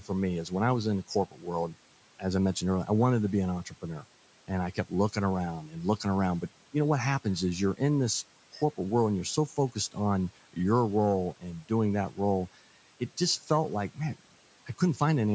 for me is when I was in the corporate world, as I mentioned earlier, I wanted to be an entrepreneur and I kept looking around and looking around. But you know what happens is you're in this corporate world and you're so focused on your role and doing that role, it just felt like, man, I couldn't find any